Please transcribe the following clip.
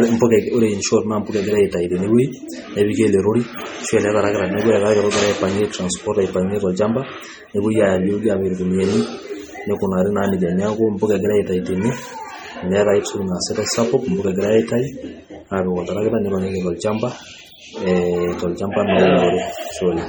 ore inshort naa mpuka egirae ae tayu tene wueji nepiki ele rori ashu ele tarakita, neeku ele tarakita ogira aipangie kuna puka tene wueji tolchampa nepuoi aaya tene, nikunari naa nejia.